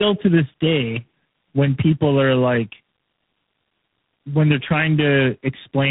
to this day, when people are like, when they're trying to explain